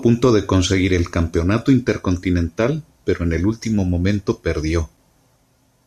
punto de conseguir el Campeonato Intercontinental, pero en el último momento perdió.